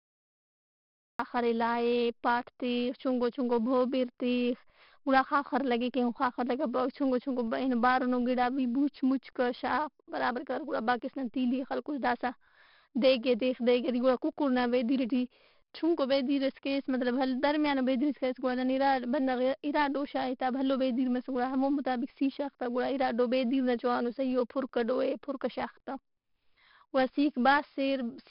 خاخر ئے لائے۔ پاٹت ئےچُھنکو چھنکو بوبِرتِخ۔ گُڑا خاخر لگِّک ایہن خاخر لگپک۔ چھُنکو چھنکو بینُ- بارنو گِڑا بھی بُوچ مُوچ کہ شا برابر کر گُڑا باکس نا تیلی ئے خلکُس داسادیگ ئے تِخ۔ دیگ ئٹی گُڑا کُکڑ نا بیدیر ئٹی، چھنکو بیدیر ئس کیس مطلب ال- درمیانہ ؤ بیدیرئس کیس گُڑا ن- اِرا بندغ ئے اِرا ڈو شاغہِ تا۔ بھلو بیدیر مس گڑا ہمو مطابق سِی شاغ تا گُڑا اِرا ڈو بیدِیر نا جوانو صحیحیو پُر کہ ڈو ئے پُر کہ شاغ تا۔ گُڑا سِیک باسِر،